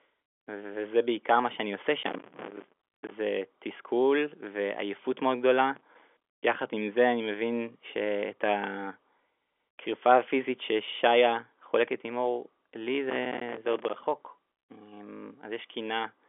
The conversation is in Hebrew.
וזה בעיקר מה שאני עושה שם. אז זה תסכול ועייפות מאוד גדולה. יחד עם זה אני מבין שאת הקרבה הפיזית ששיה חולקת עם אור, לי זה, זה עוד רחוק. אמ, אז יש קינה